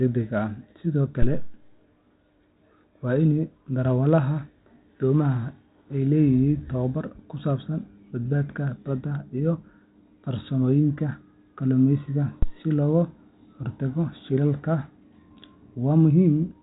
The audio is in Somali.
degdegga ah. Sidoo kale, waa in darawalada doomaha ay leeyihiin tababar ku saabsan badqabka badda iyo farsamooyinka kalluumaysiga si looga hortago shilalka. Waxaa muhiim